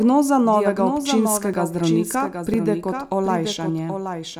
Diagnoza novega občinskega zdravnika pride kot olajšanje.